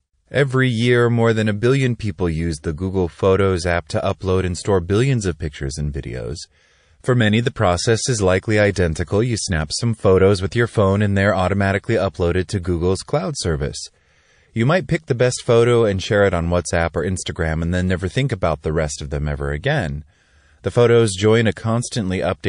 Every year, more than a billion people use the Google Photos app to upload and store billions of pictures and videos. For many, the process is likely identical. You snap some photos with your phone and they're automatically uploaded to Google's cloud service. You might pick the best photo and share it on WhatsApp or Instagram and then never think about the rest of them ever again. The photos join a constantly updating